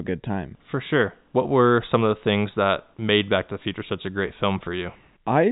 a good time. For sure. What were some of the things that made Back to the Future such a great film for you? I